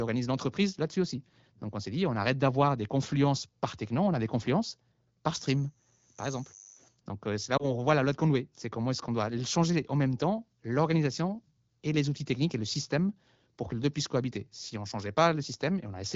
organises l'entreprise là-dessus aussi Donc on s'est dit, on arrête d'avoir des confluences par techno, on a des confluences par stream, par exemple. Donc euh, c'est là revoit la loi de Conway. C'est comment est-ce qu'on doit changer en même temps l'organisation et les outils techniques et le système pour que les deux puissent cohabiter. Si on ne changeait pas le système, et on a essayé